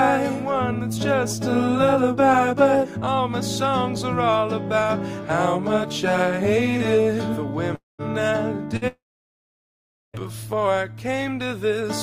and one that's just a lullaby But all my songs are all about how much I hated The women I before I came to this